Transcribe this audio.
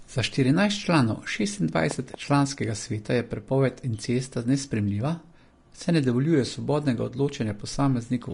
Za štirinajst članov šestindvajset članskega sveta je prepoved incesta nesprejemljiva, saj ne dovoljuje svobodnega odločanja posameznikov